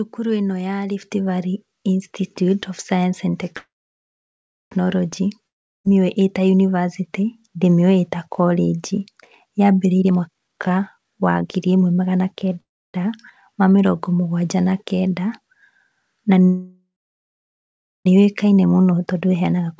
Cukuru ĩno ya Rift Valley institute of science and technology ndimĩũĩ ĩta University ndĩmĩũĩ ĩta korĩnji, ya mbĩrĩirie mwaka wa ngiri ĩmwe magana kenda ma mĩrongo mũgwanja na kenda, na nĩ yũĩkaine mũno tondũ ĩheanga